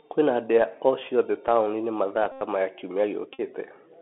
Kwĩna ndĩa o ciothe taũni-inĩ mathaa maya kiumia gĩũkĩte?